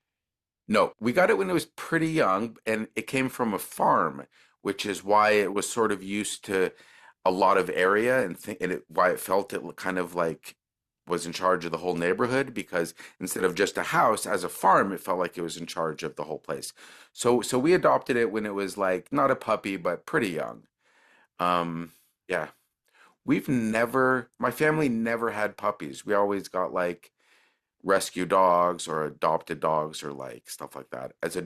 No, we got it when it was pretty young, and it came from a farm, which is why it was sort of used to a lot of area and, th and it, why it felt it kind of like was in charge of the whole neighborhood because instead of just a house as a farm, it felt like it was in charge of the whole place. So so we adopted it when it was like not a puppy, but pretty young. Um, yeah, we've never, my family never had puppies. We always got like rescue dogs or adopted dogs or like stuff like that. As